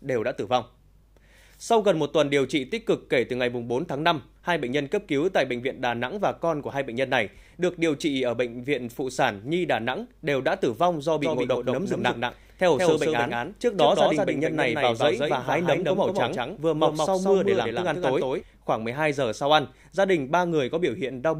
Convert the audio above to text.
đều đã tử vong. Sau gần một tuần điều trị tích cực kể từ ngày 4 tháng 5, hai bệnh nhân cấp cứu tại Bệnh viện Đà Nẵng và con của hai bệnh nhân này được điều trị ở Bệnh viện Phụ sản Nhi Đà Nẵng đều đã tử vong do bị ngộ độc nấm rừng nặng. Theo hồ sơ bệnh án, trước đó gia đình bệnh nhân này vào rẫy và hái nấm có màu trắng vừa mọc sau mưa để làm thức ăn tối khoảng 12 giờ sau ăn, gia đình ba người có biểu hiện đau